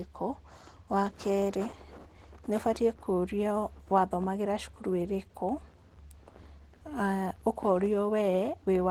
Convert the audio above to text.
ĩrĩkũ, wa kerĩ nĩ abatiĩ kũrio wathomagĩra cukuru ĩrĩkũ, ũkorio we wĩwa